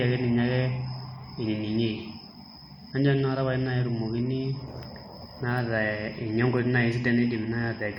ake etii ninye ake eyiayieki najo nanu inakata pae naai etumokini naa ataa ninye naai enkoitoi sidai naidimi naai ataa